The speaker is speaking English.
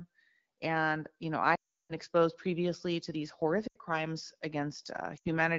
and, you know, I exposed previously to these horrific crimes against uh, humanity,